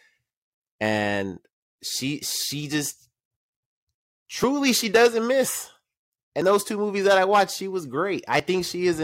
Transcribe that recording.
And she she just truly she doesn't miss. And those two movies that I watched, she was great. I think she is